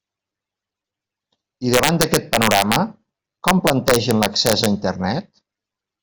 I davant d'aquest panorama, ¿com plantegen l'accés a Internet?